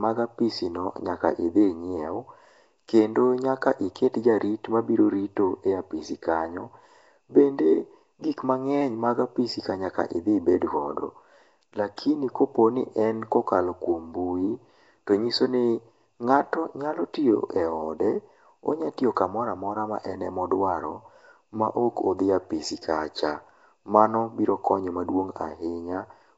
mag apisi no nyaka idhi inyiew kendo nyaka iket jarito mabiro rito e apisi kanyo, bende gik mangeny mag apisi nyaka idhi ibed godo, lakini kaponi en kokalo kuom mbui to nyiso ni ng'ato nyalo tiyo e ode, onyalotiyo kamoro amora ma en ema odwaro ma ok odhi e apisi kacha, mano biro konyo maduong' ahinya